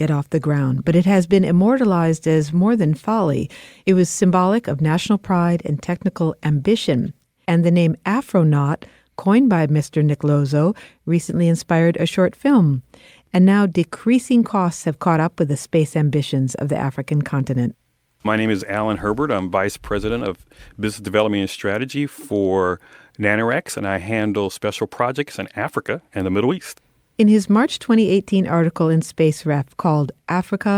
get off the ground, but it has been immortalized as more than folly. It was symbolic of national pride and technical ambition. And the name Afronaut, coined by Mr. Lozo, recently inspired a short film. And now decreasing costs have caught up with the space ambitions of the African continent. My name is Allen Herbert. I'm Vice President of Business Development and Strategy for NanoRacks, and I handle special projects in Africa and the Middle East. In his March 2018 article in SpaceRef called Africa,